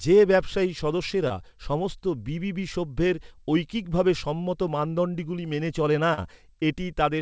যে ব্যবসায়ী সদস্যেরা সমস্ত বি.বি.বি সভ্যের ঐকিকভাবে সম্মত মানদণ্ডগুলি মেনে চলে না, এটি তাদের